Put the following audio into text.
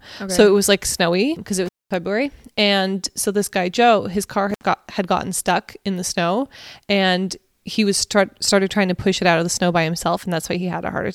Okay. So it was like snowy because it February. And so this guy Joe, his car got had gotten stuck in the snow and he was start, started trying to push it out of the snow by himself and that's why he had a heart